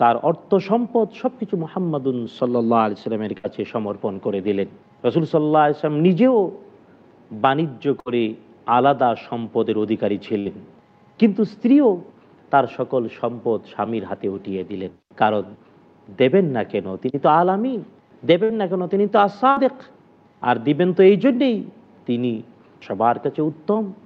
তার অর্থ সম্পদ সবকিছু কিছু মোহাম্মদুন সাল্লাহ আলিয়াল্লামের কাছে সমর্পণ করে দিলেন রসুল সাল্লাহ ইসলাম নিজেও বাণিজ্য করে আলাদা সম্পদের অধিকারী ছিলেন কিন্তু স্ত্রীও তার সকল সম্পদ স্বামীর হাতে উঠিয়ে দিলেন কারণ দেবেন না কেন তিনি তো আলামী দেবেন না কেন তিনি তো আসাদেক আর দিবেন তো এই জন্যেই তিনি সবার কাছে উত্তম